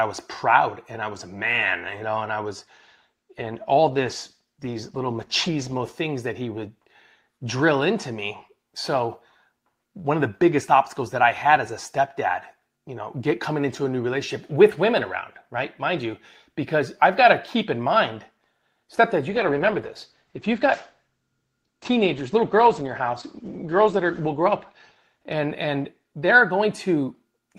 I was proud and I was a man, you know, and I was, and all this, these little machismo things that he would drill into me. So, one of the biggest obstacles that I had as a stepdad, you know, get coming into a new relationship with women around, right? Mind you, because I've got to keep in mind, stepdad, you got to remember this. If you've got teenagers, little girls in your house, girls that are, will grow up, and and they're going to